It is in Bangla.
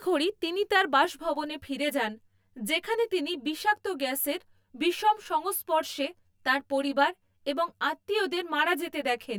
তিনি তার বাসভবনে ফিরে যান যেখানে তিনি বিষাক্ত গ্যাসের বিষম সংস্পর্শে তাঁর পরিবার এবং আত্মীয়দের মারা যেতে দেখেন।